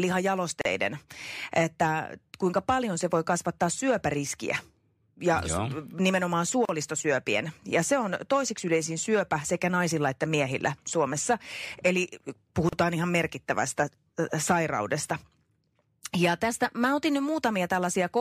lihajalosteiden, että kuinka paljon se voi kasvattaa syöpäriskiä ja Joo. nimenomaan suolistosyöpien. Ja se on toisiksi yleisin syöpä sekä naisilla että miehillä Suomessa. Eli puhutaan ihan merkittävästä sairaudesta. Ja tästä mä otin nyt muutamia tällaisia